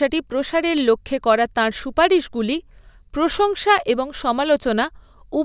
প্রসারের লক্ষ্যে করা তাঁর সুপারিশগুলি, প্রশংসা এবং সমালোচনা